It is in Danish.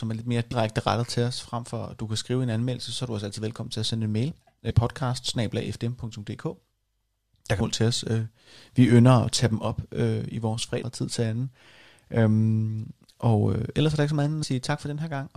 som er lidt mere direkte rettet til os, frem for at du kan skrive en anmeldelse, så er du også altså altid velkommen til at sende en mail øh, podcast Der kan til os. Øh, vi ynder at tage dem op øh, i vores fra tid til anden. Øhm, og øh, ellers er der ikke så meget andet sige tak for den her gang,